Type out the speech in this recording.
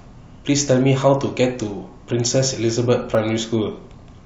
Please Tell Me How to get to Princess Elizabeth Primary School